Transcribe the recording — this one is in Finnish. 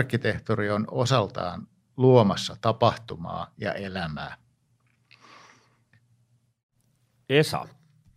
arkkitehtuuri on osaltaan luomassa tapahtumaa ja elämää. Esa,